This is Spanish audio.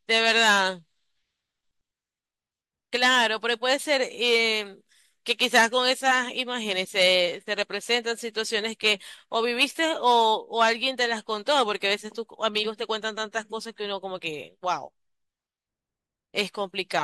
de verdad. Claro, pero puede ser em, que quizás con esas imágenes se, se representan situaciones que o viviste o, o alguien te las contó, porque a veces tus amigos te cuentan tantas cosas que uno como que, wow, es complicado,